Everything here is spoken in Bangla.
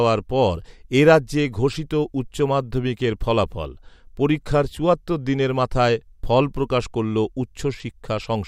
যাওয়ার পর এরাজ্যে ঘোষিত উচ্চমাধ্যমিকের ফলাফল৷পরীক্ষার চুয়াত্তর দিনের মাথায় ফলপ্রকাশ করল উচ্চশিক্ষা